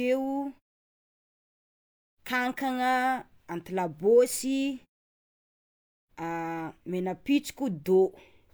kakagna, antilabôsy, megnapitsoky, dô.